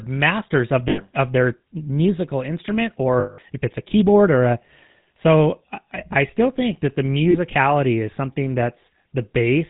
masters of their of their musical instrument or if it's a keyboard or a so I, I still think that the musicality is something that's the base,